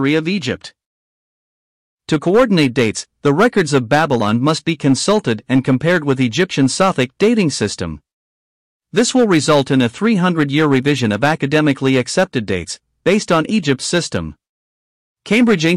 of Egypt. To coordinate dates, the records of Babylon must be consulted and compared with Egyptian Sothic dating system. This will result in a 300 year revision of academically accepted dates, based on Egypt's system. Cambridge